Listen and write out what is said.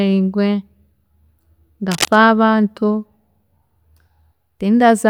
nshemeriirwe, ndafa ahabantu, tindazaana